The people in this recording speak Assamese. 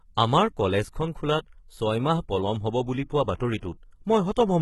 আমাৰ কলেজখন খোলাত ৬ মাহ পলম হ’ব বুলি পোৱা বাতৰিটোত মই হতভম্ব